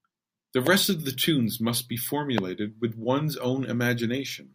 The rest of the tunes must be formulated with one's own imagination.